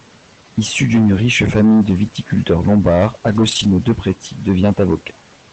Issu d'une riche famille de viticulteurs lombards, Agostino Depretis devient avocat.